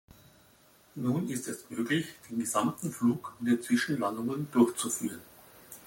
Nun ist es möglich, den gesamten Flug ohne Zwischenlandungen durchzuführen.